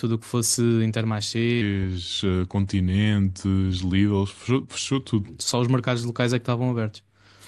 tudo o que fosse Intermarchés, eh, Continentes, Lidl, fechou, fechou tudo, só os mercados locais é que estavam abertos.